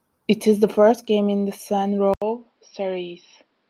It is the first game in the "Saints Row" series.